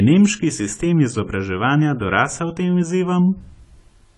nemški sistem izobraževanja dorasel tem izzivom?